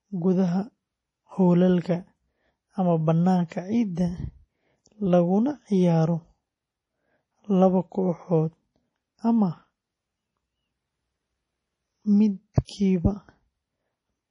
gudaha hoolalka ama bannaanka ciidda leh, laguna ciyaaro laba kooxood oo midkiiba